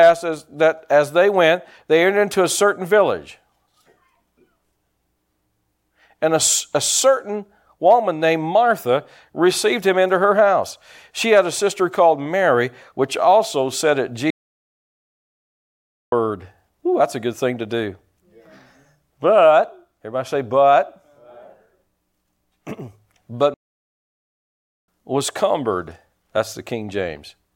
pass as, that as they went, they entered into a certain village. And a, a certain woman named Martha received him into her house. She had a sister called Mary, which also sat at Jesus' word. Ooh, that's a good thing to do. Yeah. But, everybody say, but. But, but was cumbered. That's the King James.